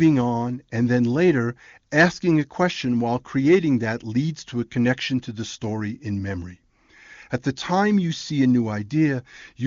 on, and then later asking a question while creating that leads to a connection to the story in memory. At the time you see a new idea, you